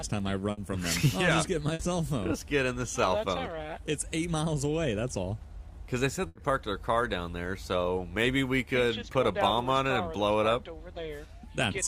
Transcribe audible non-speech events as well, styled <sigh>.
time I run from them. <laughs> Oh, yeah. I'll just get my cell phone. Just get in the cell oh, that's phone. That's all right. It's eight miles away, that's all. Because they said they parked their car down there, so maybe we could put a bomb on it and blow it up. Over there. That's get,